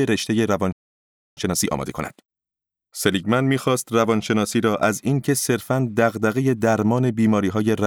رشته روانشناسی آماده کند. سلیگمن میخواست روانشناسی را از اینکه صرفاً دغدغه درمان بیماری های